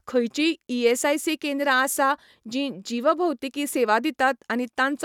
खंयचींय ईएसआयसी केंद्रां आसा जीं जीवभौतिकी सेवा दितात आनी तांचो